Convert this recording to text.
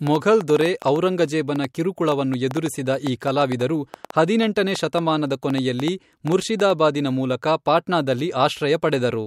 ಮೊಘಲ್ ದೊರೆ ಔರಂಗಜೇಬನ ಕಿರುಕುಳವನ್ನು ಎದುರಿಸಿದ ಈ ಕಲಾವಿದರು ಹದಿನೆಂಟನೇ ಶತಮಾನದ ಕೊನೆಯಲ್ಲಿ ಮುರ್ಷಿದಾಬಾದಿನ ಮೂಲಕ ಪಾಟ್ನಾದಲ್ಲಿ ಆಶ್ರಯ ಪಡೆದರು.